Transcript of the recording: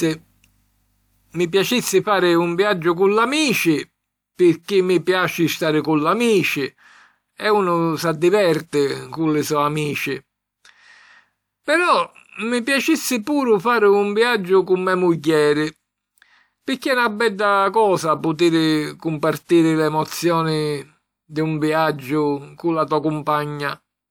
Mi piacissi fari un viaggiu cu l'amici pirchì mi piaci stari cu l'amici e unu s'addiverti cu li so' amici. Però mi piacissi puru fari un viaggiu cu me mugghieri pirchì è na bedda cosa putiri cumpartiri l'emozioni di un viaggiu cu la to cumpagna.